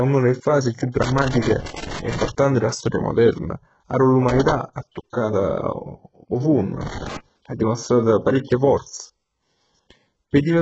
una d' 'e fasi chiù drammatiche d' 'e fasi d' 'a storia moderna. Arò l'umanità 'a tuccat 'o funn. 'A dimostrato parecchia forza. P' 'e